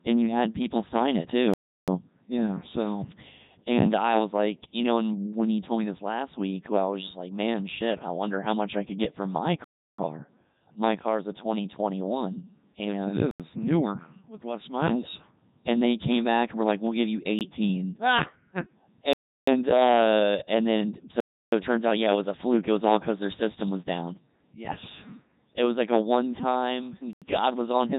And you had people sign it too. Yeah, so. And I was like, you know, and when he told me this last week, well, I was just like, man, shit, I wonder how much I could get for my car. My car's a 2021. And, yes, it is newer with less miles. And, and they came back and were like, we'll give you 18. Ah! and uh, and then so it turns out, yeah, it was a fluke. It was all because their system was down. Yes, it was like a one time God was on his